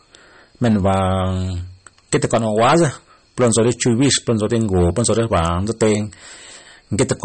menba nke te kuan jwa'n jwa'za plo nzo re chuy bix po nzo re ngo, po nzo re ba nke te nkete